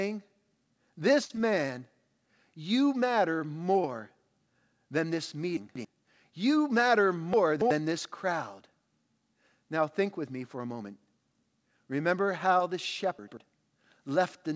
This man, you matter more than this meeting. You matter more than this crowd. Now, think with me for a moment. Remember how the shepherd left the